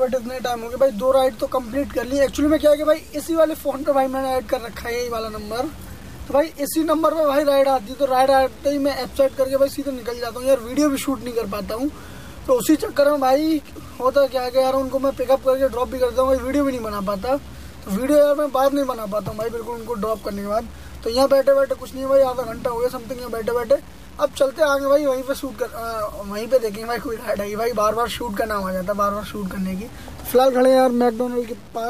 बैठे इतने टाइम हो गया भाई दो राइड तो कंप्लीट कर ली एक्चुअली में क्या है कि भाई इसी वाले फ़ोन पर भाई मैंने ऐड कर रखा है यही वाला नंबर तो भाई इसी नंबर पर भाई राइड आती है तो राइड आते ही मैं एपसाइड करके भाई सीधे निकल जाता हूँ यार वीडियो भी शूट नहीं कर पाता हूँ तो उसी चक्कर में भाई होता क्या है कि यार उनको मैं पिकअप करके ड्रॉप भी करता हूँ भाई वीडियो भी नहीं बना पाता तो वीडियो यार मैं बाद नहीं बना पाता हूँ भाई बिल्कुल उनको ड्रॉप करने के बाद तो यहाँ बैठे बैठे कुछ नहीं भाई आधा घंटा हो गया समथिंग यहाँ बैठे बैठे अब चलते आगे भाई वहीं पर शूट कर वहीं पर देखेंगे भाई कोई राइड आई भाई बार बार शूट का नाम आ जाता है बार बार शूट करने की फिलहाल खड़े यार मैकडोनल्ड के